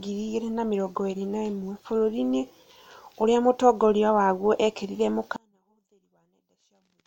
ngiri igĩrĩ na mĩrongo ĩrĩ na ĩmwe, bũrũri-inĩ ũrĩa mũtongoria waguo ekĩrirĩre mũkana ũhũthĩri wa nenda cia mũingĩ